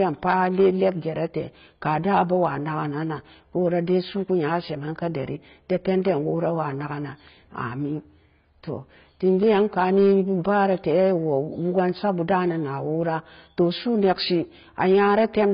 den pat e lem je ree tee ka den wora dai su'u ku nyara semen ka dari da pen den wora waa naken nana amin toh dem gee an kanée e baa ree tee e wo woken sat bu dan e